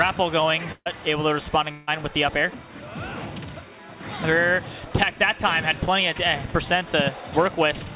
grapple going, but able to respond in kind with the up air. Her tech that time had plenty of eh, percent to work with.